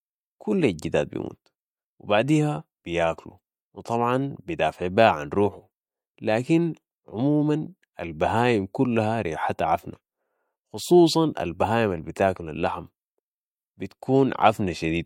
كل الجداد بموت و بعديها بياكلو و طبعن بيدافع بيها عن روحو لكن عموماً البهايم كلها ريحتها عفنه و خصوصا البهايم البتاكل اللحم بتكون عفنه شديد